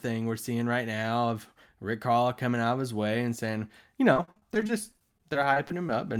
thing we're seeing right now of Rick Carlisle coming out of his way and saying, you know, they're just they're hyping him up, and